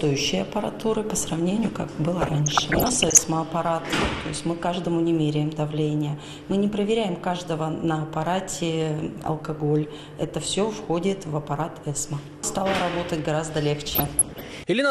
аппаратуры по сравнению, как было раньше. У нас эсмоаппарат, то есть мы каждому не меряем давление. Мы не проверяем каждого на аппарате алкоголь. Это все входит в аппарат эсмо стало работать гораздо легче. Елена